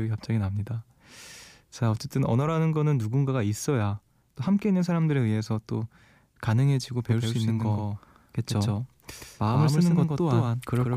갑자기 납니다. 자 어쨌든 언어라는 거는 누군가가 있어야 또 함께 있는 사람들에 의해서 또 가능해지고 배울 수 있는 거겠죠. 마음을 쓰는 것 또한 그럴